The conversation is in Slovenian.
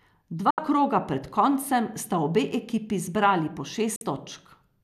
Dva kroga pred koncem sta obe ekipi zbrali po šest točk.